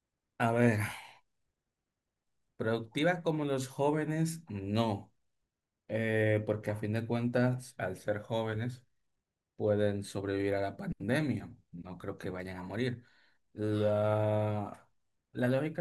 A ver, productivas como los jóvenes, no, Eh, porque a fin de cuentas, al ser jóvenes, pueden sobrevivir a la pandemia. No creo que vayan a morir. La, la lógica